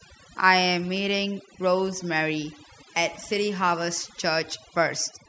I am meeting Rosemarie at City Harvest Church first